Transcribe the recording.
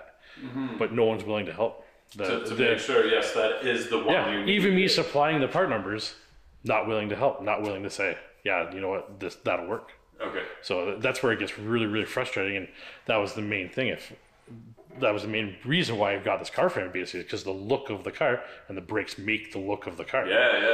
that, mm -hmm. but no one's willing to help. The, to, to the, make sure, yes, that is the one. Yeah, even me supplying the part numbers, not willing to help, not willing to say, yeah, you know what, this that'll work. Okay. So that's where it gets really, really frustrating, and that was the main thing. If that was the main reason why I got this car frame basically because the look of the car and the brakes make the look of the car. Yeah,